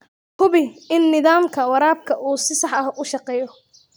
Hubi in nidaamka waraabka uu si sax ah u shaqeeyo.